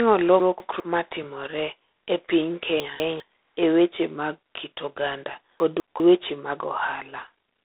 lokruok ma timore e piny Kenya e weche mag kit oganda kod weche mag ohala.